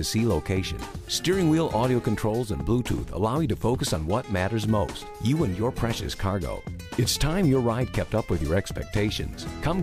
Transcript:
location. Steering wheel audio controls and Bluetooth allow you to focus on what matters most, you and your precious cargo. It's time your ride kept up with your expectations. Come